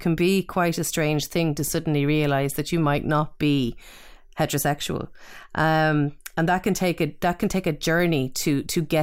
can be quite a strange thing to suddenly realize that you might not be heterosexual. Um, and that can take a that can take a journey to to get